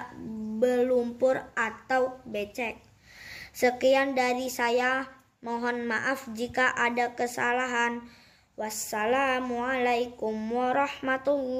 berlumpur atau becek. Sekian dari saya, mohon maaf jika ada kesalahan. Wassalamualaikum warahmatullahi